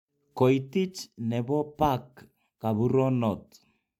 Koitich nebo Park kaburonot.